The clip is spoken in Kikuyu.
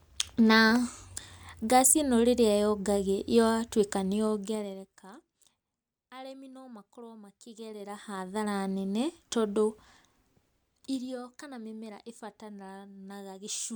Na ngaci ĩno rĩrĩa yatwĩka nĩ yongerereka, arĩmi no makorwo makĩgerera hathara nene tondũ irio kana mĩmera ĩbataraga